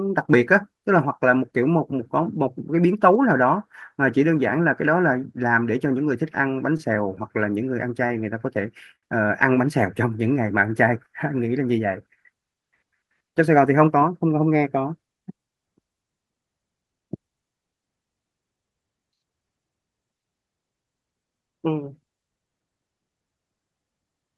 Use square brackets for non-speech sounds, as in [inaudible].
đặc biệt á tức là hoặc là một kiểu một một món một cái biến tấu nào đó mà chỉ đơn giản là cái đó là làm để cho những người thích ăn bánh xèo hoặc là những người ăn chay người ta có thể ờ, ăn bánh xèo trong những ngày mà ăn chay [laughs] anh nghĩ là như vậy trong Sài Gòn thì không có không không nghe có ừ.